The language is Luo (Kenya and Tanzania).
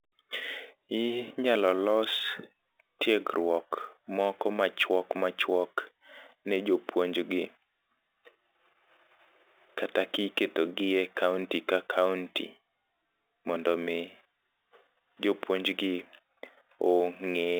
Inyalo los tiegruok moko machuok machuok ne jopuonj gi. Kata ka iketo gi e kaunti ka kaunti mondo omi jopuonj gi, ongé